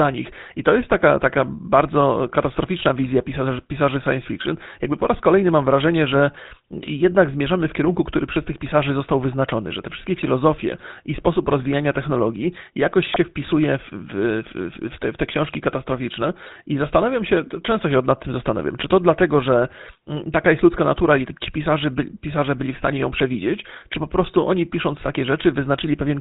nich. I to jest taka, taka bardzo katastroficzna wizja pisarzy, pisarzy science fiction. Jakby po raz kolejny mam wrażenie, że jednak zmierzamy w kierunku, który przez tych pisarzy został wyznaczony, że te wszystkie filozofie i sposób rozwijania technologii jakoś się wpisuje w, w, w, te, w te książki katastroficzne i zastanawiam się, często się nad tym zastanawiam, czy to dlatego, że mm, taka jest ludzka natura i ci pisarze, by, pisarze byli w stanie ją przewidzieć, czy po prostu oni pisząc takie rzeczy wyznaczyli pewien